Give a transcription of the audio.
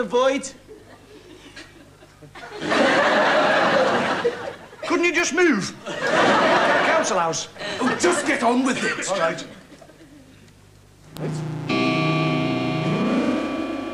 void. Couldn't you just move? Council House. Oh, just get on with it. All right.